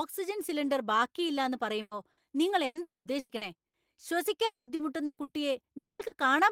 Oxygen cylinder ബാക്കിയില്ലാന്നു പറയുമ്പോ നിങ്ങൾ എന്താ ഉദ്ദേശിക്കണേ ? ശ്വസിക്കാൻ ബുദ്ധിമുട്ടുന്ന കുട്ടിയെ നിങ്ങൾക്ക് കാണാൻ